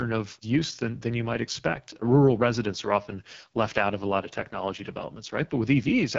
of use than, than you might expect. Rural residents are often left out of a lot of technology developments, right? But with EVs,